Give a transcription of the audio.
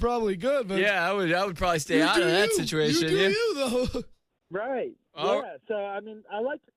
probably good, but yeah, I would, I would probably stay out of that situation. You do yeah. you though. Right. Oh. Yeah. So I mean, I like to